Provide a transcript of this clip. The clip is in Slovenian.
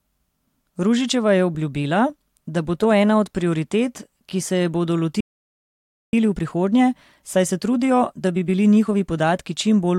Ružičeva je obljubila, da bo to ena od prioritet, ki se je bodo lotili v prihodnje, saj se trudijo, da bi bili njihovi podatki čim bolj